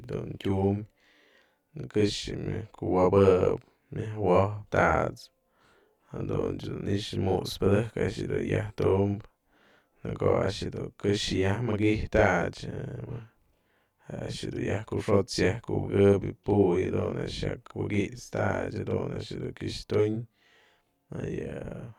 dun tyum këxë myajku'uwopëy, myaj wo'optat'sëp jadun dun i'ixë mu'uts pëdëjk a'ax dun yiajtum në ko'o a'ax dun këxë yaj mikytat's jë a'ax dun yaj kuxo'ots yaj kubëkëp jë pu'uy jadun a'ax jyak wi'ikit'statyë jadun a'ax dun kyaxtunë më yë